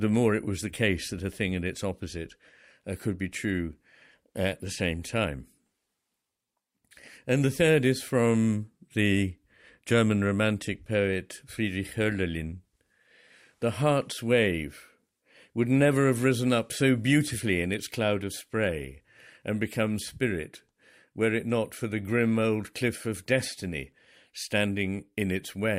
the more it was the case that a thing and its opposite uh, could be true at the same time. And the third is from the German Romantic poet Friedrich Hölderlin. The heart's wave would never have risen up so beautifully in its cloud of spray and become spirit were it not for the grim old cliff of destiny standing in its way.